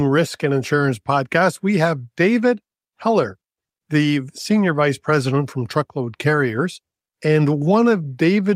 Risk and Insurance podcast, we have David Heller, the Senior Vice President from Truckload Carriers. And one of David's